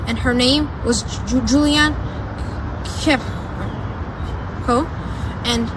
and her name was Ju Juliane Koepcke. And